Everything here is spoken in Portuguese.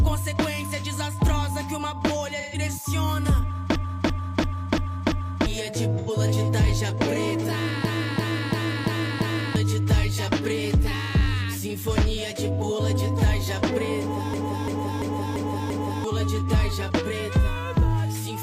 consequência desastrosa que uma bolha direciona. Sinfonia de bula de tarja preta. de tarja preta. Sinfonia de bula de tarja preta. bula de tarja preta